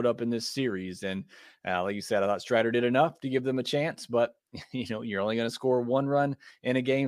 up in this series. And uh, like you said, I thought Strider did enough to give them a chance, but you know you're only going to score one run in a game